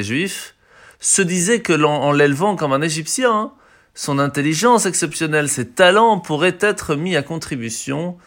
juif, se disait que en l'élevant comme un Égyptien, son intelligence exceptionnelle, ses talents pourraient être mis à contribution